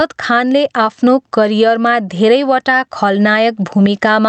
खानले आफ्नो करियरमा धेरैवटा खलनायक भूमिकामा